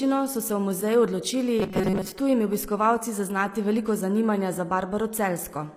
so se v muzeju odločili, ker je med tujimi obiskovalci zaznati veliko zanimanja za Barbaro Celjsko.